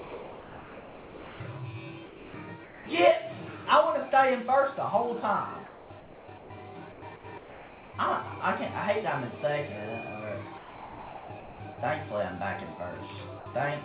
Get! I want to stay in first the whole time. I I can't. I hate that I'm in second. Thankfully, I'm back in first. Thank